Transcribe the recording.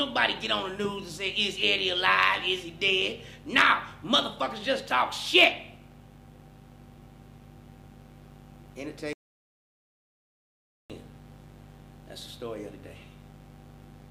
nobody get on the news and say, is Eddie alive? Is he dead? Now, motherfuckers just talk shit. Entertainment That's the story of the day.